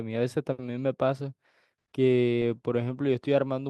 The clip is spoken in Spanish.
mí a veces también me pasa que, por ejemplo, yo estoy armando